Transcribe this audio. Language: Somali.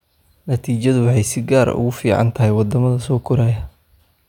Natiijadu waxay si gaar ah ugu fiican tahay waddamada soo koraya.